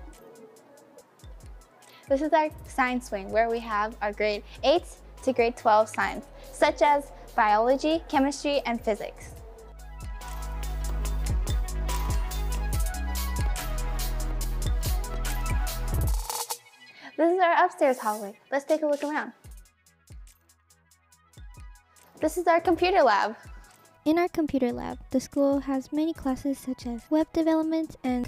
This is our science wing where we have our grade 8 to grade 12 science, such as biology, chemistry, and physics. This is our upstairs hallway. Let's take a look around. This is our computer lab. In our computer lab, the school has many classes such as web development and